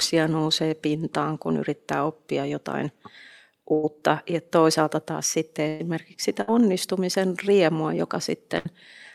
nousee pintaan, kun yrittää oppia jotain uutta. Ja toisaalta taas sitten esimerkiksi sitä onnistumisen riemua, joka sitten